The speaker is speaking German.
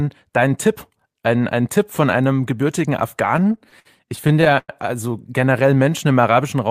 dein Tipp? Ein, ein Tipp von einem gebürtigen Afghanen? Ich finde ja also generell Menschen im arabischen Raum